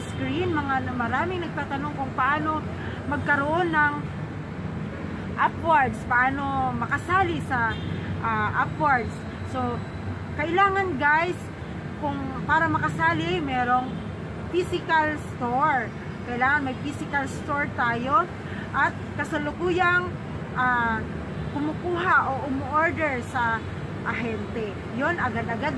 screen. Mga maraming nagtatanong kung paano magkaroon ng upwards, paano makasali sa uh, upwards. So, kailangan guys, kung para makasali, merong physical store. Kailangan may physical store tayo at kasalukuyang uh, kumukuha o umuorder sa ahente. Yon agad-agad